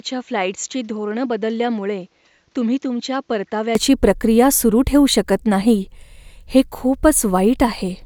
फ्लाइट्सची धोरणं बदलल्यामुळे तुम्ही तुमच्या परताव्याची प्रक्रिया सुरु ठेवू शकत नाही, हे खूपच वाईट आहे.